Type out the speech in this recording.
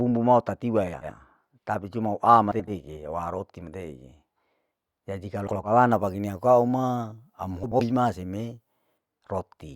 bumbu ma tatiwaya, tapi cumau amateeke wa roti mateeke, jadi kalu kulala nabagi niu kau ma, am hobi ma seme roti,